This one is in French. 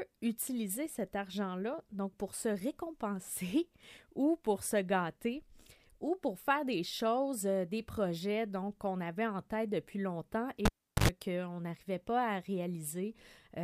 utiliser cet argent-là, donc pour se récompenser ou pour se gâter ou pour faire des choses, euh, des projets donc qu'on avait en tête depuis longtemps et qu'on n'arrivait pas à réaliser